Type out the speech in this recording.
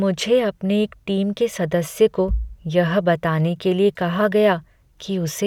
मुझे अपने एक टीम के सदस्य को यह बताने के लिए कहा गया कि उसे